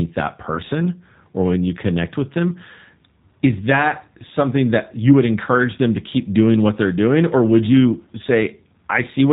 that person or when you connect with them. Is that something that you would encourage them to keep doing what they're doing or would you say I see what